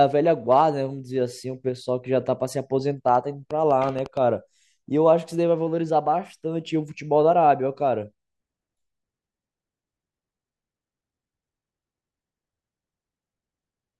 velha guarda, né, vamos dizer assim, o pessoal que já tá pra se aposentar, tá indo pra lá, né, cara? E eu acho que isso daí vai valorizar bastante o futebol da Arábia, ó, cara.